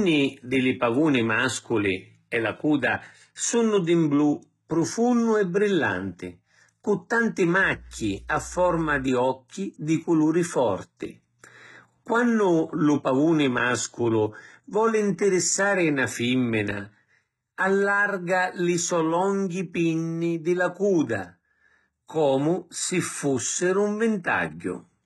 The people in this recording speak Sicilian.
pinni di li pavuni masculi e la cuda sunnu di ‘n blu prufunnu e brillanti, cu tanti macchi a forma di occhi di culuri forti. Quannu lu pavuni masculu voli ntirissari na fimmina, allarga li so longhi pinni di la cuda comu si fussiru ‘n vintagghiu.